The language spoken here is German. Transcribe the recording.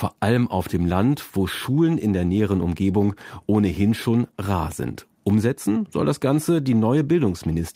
vor allem auf dem Land, wo Schulen in der näheren Umgebung ohnehin schon rar sind. Umsetzen soll das Ganze die neue Bildungsministerin